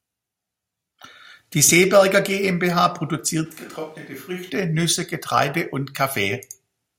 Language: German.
Die Seeberger GmbH produziert getrocknete Früchte, Nüsse, Getreide und Kaffee.